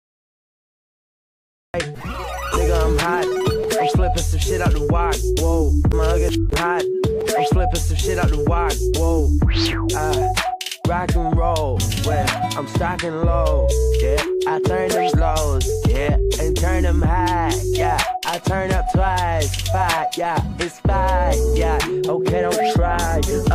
OZ right. Nigga, I'm hot shit out the wok, whoa. My hugger hot. I'm flipping some shit out the wok, whoa. I uh, rock and roll, where I'm stocking low, yeah. I turn them lows, yeah, and turn them high, yeah. I turn up twice, five, yeah, it's five, yeah. Okay, don't try us,